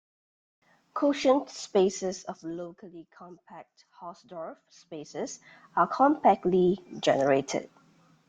Quotient spaces of locally compact Hausdorff spaces are compactly generated.